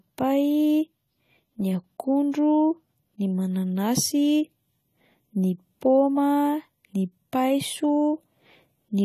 papay, ny akondro, ny mananasy, ny paoma, ny paiso, ny